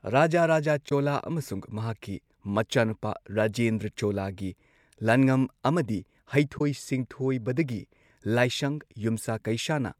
ꯔꯥꯖꯥꯔꯥꯖꯥ ꯆꯣꯂꯥ ꯑꯃꯁꯨꯡ ꯃꯍꯥꯛꯀꯤ ꯃꯆꯥꯅꯨꯄꯥ ꯔꯥꯖꯦꯟꯗ꯭ꯔꯥ ꯆꯣꯂꯥꯒꯤ ꯂꯥꯟꯉꯝ ꯑꯃꯗꯤ ꯍꯩꯊꯣꯏ ꯁꯤꯡꯊꯣꯏꯕꯗꯒꯤ ꯂꯥꯏꯁꯪ ꯌꯨꯝꯁꯥ ꯀꯩꯁꯥꯅ